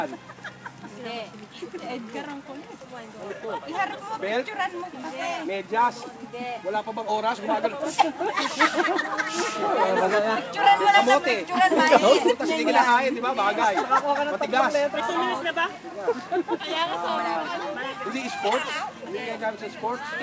band. Hindi. Edgar ang kulit. Ano Iharap mo, Belt? picturean mo kasi. Medyas? Hindi. Wala pa bang oras? Gumagal. picturean mo lang sa Kamote. picturean, maiisip Tapos hindi nila. kinakain, di ba? Bagay. Matigas. minutes na ba? Kaya ka sa hindi sports? Hindi kayo gamit sa sports?